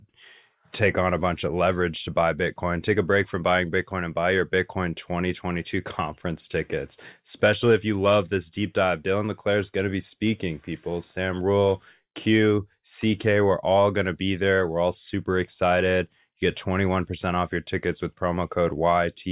take on a bunch of leverage to buy Bitcoin. Take a break from buying Bitcoin and buy your Bitcoin 2022 conference tickets, especially if you love this deep dive. Dylan LeClaire is going to be speaking, people. Sam Rule, Q, CK, we're all going to be there. We're all super excited. You get 21% off your tickets with promo code